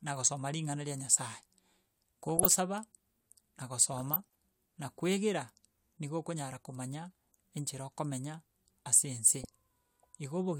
na gosoma ring'ana ria nyasaye. Kogosaba, na gosoma, na koegera, nigo okonyara komanya, enchera okomenya ase ense igo obogima